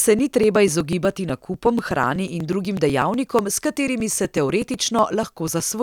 se ni treba izogibati nakupom, hrani in drugim dejavnikom, s katerimi se teoretično lahko